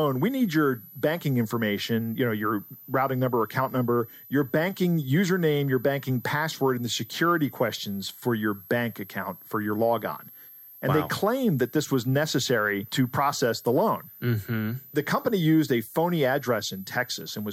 we need your banking information. You know your routing number, account number, your banking username, your banking password, and the security questions for your bank account for your logon. And wow. they claimed that this was necessary to process the loan. Mm-hmm. The company used a phony address in Texas and was